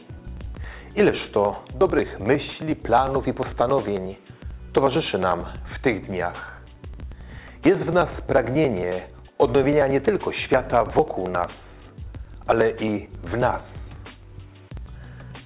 Ileż to dobrych myśli, planów i postanowień towarzyszy nam w tych dniach. Jest w nas pragnienie odnowienia nie tylko świata wokół nas, ale i w nas co